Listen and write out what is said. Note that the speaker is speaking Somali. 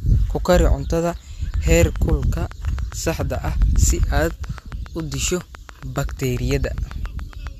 Ku kari cuntada heerkulka saxda ah si aad u disho bakteeriyada.